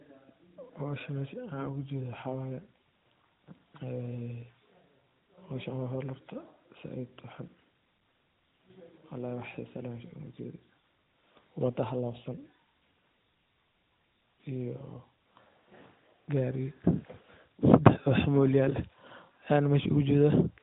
Howsha aan mesha oga jedhoo waxa waye horto waa howl zaid xisa u lehmeesha uga jeedo waa shaqo muhiim ah oo leh miisaan, qiimo iyo ujeeddo